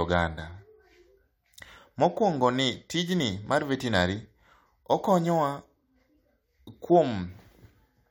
oganda. Mokwongo, ni tijni mar veterinary okonyowa kuom